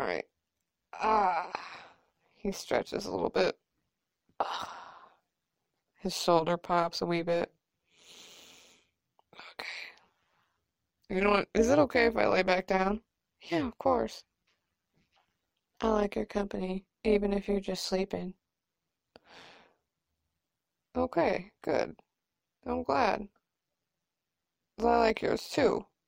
right. Ah. He stretches a little bit. His shoulder pops a wee bit. Okay. You know what? Is it okay if I lay back down? Yeah, of course. I like your company, even if you're just sleeping. Okay, good. I'm glad. I like yours too,